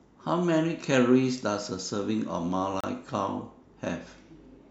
How Many Calories Does A Serving of Ma Lai Gao Have